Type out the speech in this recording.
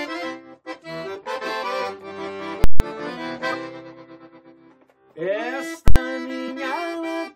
Esta minha